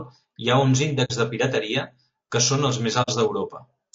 hi ha uns índexs de pirateria que són els més alts d'Europa.